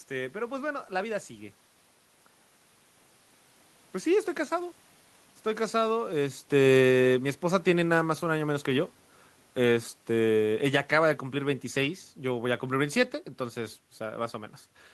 Este, pero pues bueno, la vida sigue. Pues sí, estoy casado. Estoy casado, este, mi esposa tiene nada más un año menos que yo. Este, ella acaba de cumplir veintiséis yo voy a cumplir veintisiete entonces, o sea, más o menos.